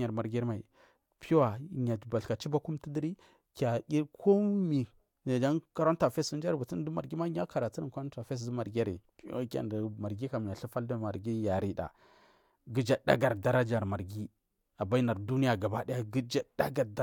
akwa komai ko current affairs dugu yu akaratuan du marghi ari gadubari yarida ku ifu adagari daraja marghi duniya gabadaya